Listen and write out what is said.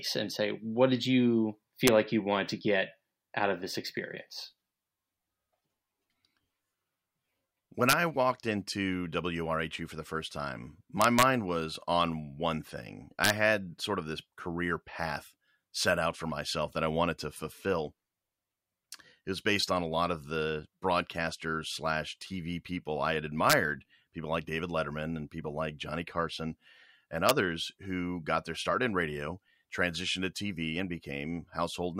and say, what did you feel like you want to get out of this experience? When I walked into WRHU for the first time, my mind was on one thing. I had sort of this career path set out for myself that I wanted to fulfill. It was based on a lot of the broadcasters slash TV people I had admired, people like David Letterman and people like Johnny Carson and others who got their start in radio transitioned to TV and became household